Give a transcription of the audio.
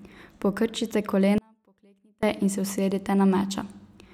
Pokrčite kolena, in se usedite na meča.